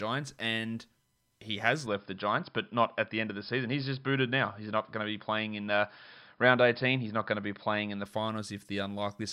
Giants, and he has left the Giants, but not at the end of the season. He's just booted now. He's not going to be playing in uh, round 18. He's not going to be playing in the finals if the unlikely